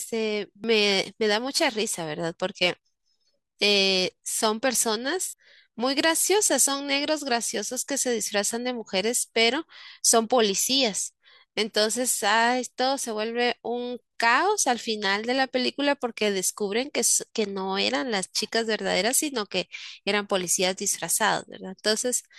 este, me, me da mucha risa, ¿verdad? Porque eh, son personas muy graciosas, son negros graciosos que se disfrazan de mujeres, pero son policías. Entonces, ay, todo se vuelve un caos al final de la película porque descubren que, s- que no eran las chicas verdaderas, sino que eran policías disfrazados, ¿verdad? Entonces,